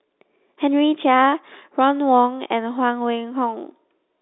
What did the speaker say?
Henry Chia Ron Wong and Huang Wenhong